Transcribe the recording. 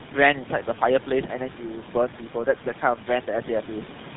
brand inside the fireplace and then you burn people that that kind of brand that S_A_F is